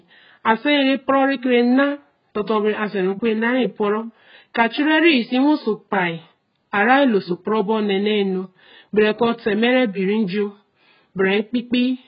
a. saa re por ru ra ka re nāa, tor-tor bēe ō asāa ru o kur re nāa re por-ru, ka chure-reē. sie wen so opayi are losō por-ru bol nma-na nu gbere kōo eta emere bi re jur bere kp